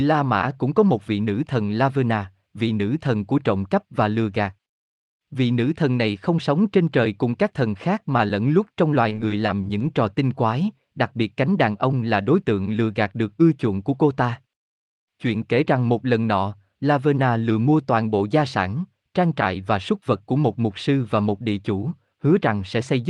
La Mã cũng có một vị nữ thần Laverna, vị nữ thần của trộm cắp và lừa gạt. Vị nữ thần này không sống trên trời cùng các thần khác mà lẫn lúc trong loài người làm những trò tinh quái, đặc biệt cánh đàn ông là đối tượng lừa gạt được ưa chuộng của cô ta. Chuyện kể rằng một lần nọ, Laverna lừa mua toàn bộ gia sản, trang trại và súc vật của một mục sư và một địa chủ, hứa rằng sẽ xây giúp